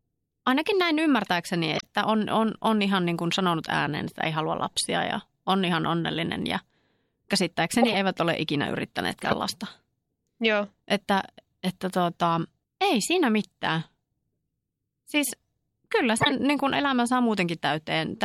ainakin näin ymmärtääkseni, että on, on, on ihan niin kuin sanonut ääneen, että ei halua lapsia ja on ihan onnellinen ja käsittääkseni eivät ole ikinä yrittäneetkään lasta. Joo. Että, että tuota, ei siinä mitään. Siis kyllä sen niin kuin elämä saa muutenkin täyteen,